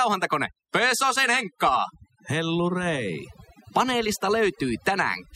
jauhantakone Pesosen Henkkaa. Hellurei! Paneelista löytyy tänäänkin